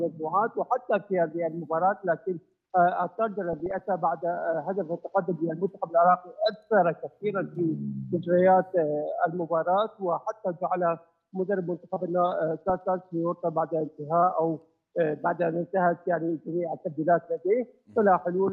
المجموعات وحتى في هذه المباراه لكن آه، الترجل الذي اتى بعد آه، هدف التقدم للمنتخب العراقي اثر كثيرا في مجريات آه، المباراه وحتى جعل مدرب منتخبنا ساساس بعد انتهاء او بعد ان انتهت يعني جميع التبديلات لديه فلا حلول